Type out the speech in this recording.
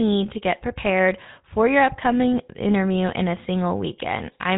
need to get prepared for your upcoming interview in a single weekend. I'm